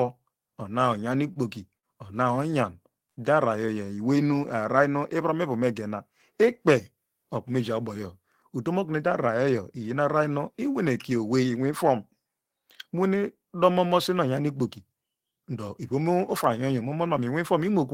ona onyan ikpoki ona onyan ude ararayoyo ewenu arararnu ivraneru megena ikpe okumu mejanboyo utomoknu ude araranyo iyinu ararar nu inwonekiewei inwifwon manwane domo omosi nu onyanu ikpoki ndo ivon ufango unon man inirifwon inokuwo